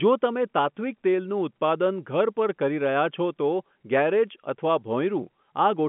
જો તમે તાત્ત્વિક તેલનું ઉત્પાદન ઘર પર કરી રહ્યા છો તો ગૅરેજ અથવા ભોંયરું આ